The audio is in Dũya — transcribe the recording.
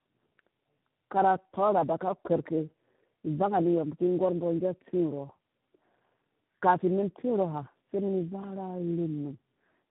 kara tɔɔrha ba ka akwɛrke ivanga niy mum ki igɔr umbɔ yɛ atsi urhɔ kafin umɛn itsi urhɔ ha sai umɛn ivara arherhe num